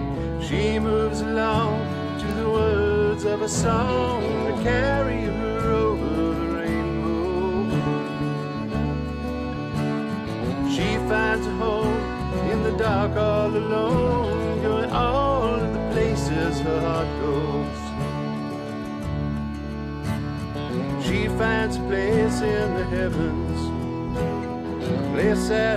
moves along to the words of a song that carry her over the rainbow. She finds a home in the dark all alone, going all of the places her heart goes. She finds a place in the heavens a place that